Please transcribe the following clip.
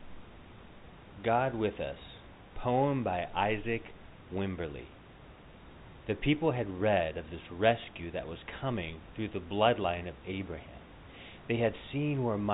God with Us, poem by Isaac Wimberley. The people had read of this rescue that was coming through the bloodline of Abraham. They had seen where